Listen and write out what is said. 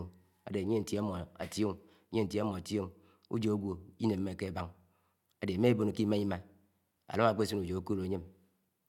ade ayie ntie ammo atie, ni áyié ntié ám̱m̱o̱ átié ujó agẃọ iṉéméké abe ema ebono ké ima- ima álám akpesi̱n úyo̱ ákód alam